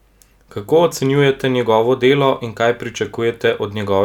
Kako ocenjujete njegovo delo in kaj pričakujete od njegovega